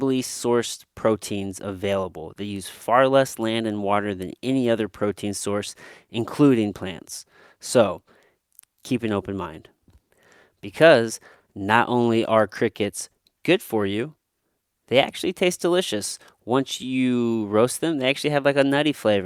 sourced proteins available. They use far less land and water than any other protein source, including plants. So, keep an open mind. Because not only are crickets good for you, they actually taste delicious. Once you roast them, they actually have like a nutty flavor.